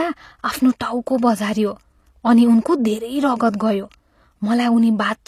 आफ्नो टाउको बजारियो अनि उनको धेरै रगत गयो। मलाई उनी बाँच्छन्